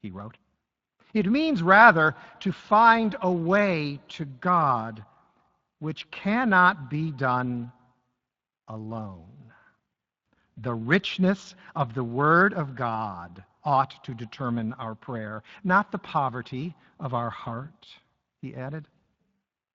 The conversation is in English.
he wrote. It means rather to find a way to God which cannot be done alone. The richness of the Word of God ought to determine our prayer, not the poverty of our heart, he added.